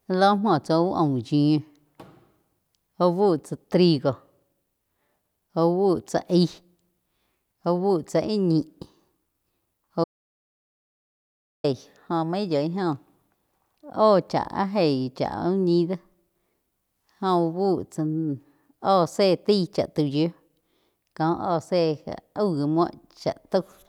Lóh múo tsá úh aum yíu úh bu tsá trigo úh bú tsá aig úh búh tsá áh ñi jeíh jo main yoi óh, óh cáh áh géi úh ñi do jó uh bu tsáh, óh zé taí cháh tua yiu kó óh zé aug gi múo chá tau